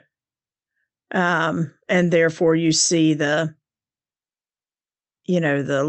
Um, and therefore you see the, you know, the